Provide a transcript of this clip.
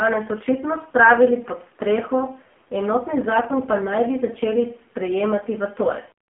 danes očitno spravili pod streho, enotni zakon pa naj bi začeli sprejemati v torek.